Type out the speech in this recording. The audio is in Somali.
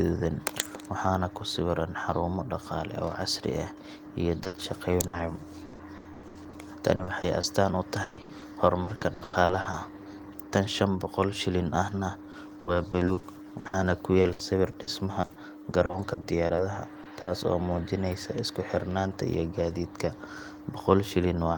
guduudan, waxaana ku sawiran xarumo dhaqaale oo casri ah iyo dad shaqeynaya. Tani waxay astaan u tahay horumarka dhaqaalaha. Tan 500 shilin ahna waa buluug, waxaana ku yaal sawirka dhismaha garoonka diyaaradaha – taas oo muujineysa isku xirnaanta iyo gaadiidka. Boqolka shilin waa